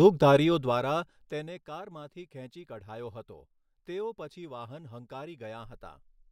બંદૂકધારીઓ દ્વારા તેને કારમાંથી ખેંચી કઢાયો હતો, તેઓ પછી વાહન હંકારી ગયાં હતાં.